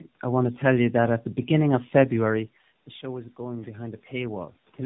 I want to tell you that at the beginning of February, the show is going behind a paywall. To